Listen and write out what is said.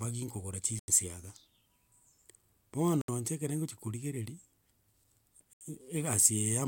ginkogora chinsiaga bono inche ekere ngochi korigereria, e- egasi eye ya